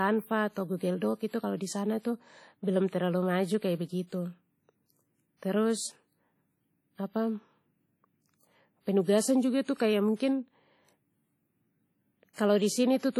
canva atau google doc itu kalo disana tu belum terlalu maju kaya begitu, terus penugasan juga tu kaya mungkin, kalo disini tu